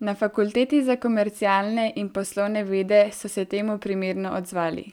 Na Fakulteti za komercialne in poslovne vede so se temu primerno odzvali.